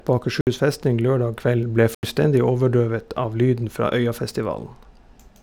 på Akershus festning lørdag kveld ble fullstendig overdøvet av lyden fra Øyafestivalen.